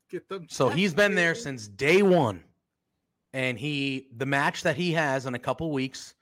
Get them so he's been there since day one. And he the match that he has in a couple weeks